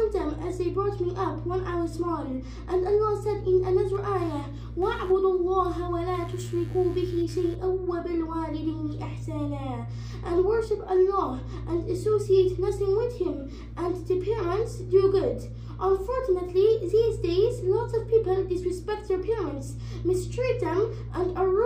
them as they brought me up when I was small, And Allah said in another ayah, وَاعْبُدُوا اللَّهَ وَلَا تُشْرِكُوا بِهِ شَيْئًا وَبِالْوَالِدَيْنِ إِحْسَانًا And worship Allah and associate nothing with Him, and the parents do good. Unfortunately, these days, lots of people disrespect their parents, mistreat them, and are rude